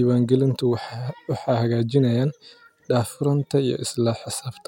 diiwaangelintu waxay xaqiijinayaan daahfurnaanta iyo isla xisaabtanka.